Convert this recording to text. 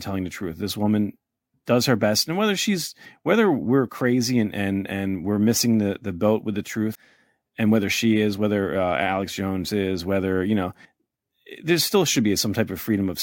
telling the truth. This woman does her best, and whether she's whether we're crazy and and and we're missing the the boat with the truth and whether she is, whether uh, Alex Jones is, whether you know, there still should be some type of freedom of